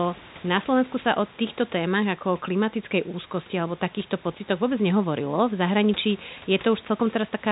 na Slovensku sa o týchto témach ako o klimatickej úzkosti alebo takýchto pocitoch vôbec nehovorilo. V zahraničí je to už celkom teraz taká